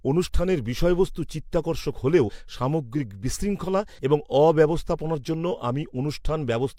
অনুষ্ঠানের বিষয়বস্তু চিত্তাকর্ষক হলেও সামগ্রিক বিশৃঙ্খলা এবং অব্যবস্থাপনার জন্য আমি অনুষ্ঠান